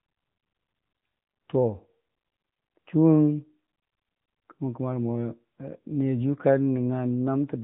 n'chuwung kəmən kəmarəmo n'niyajiiyu ka nəngnga nəmtə